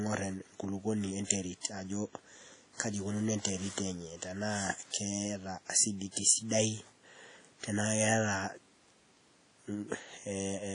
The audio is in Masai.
ing'or enkulupuonii enterit ajo, kaji ikununo enterit enye, tenaa keeta acidities. sidai, tenaa keeta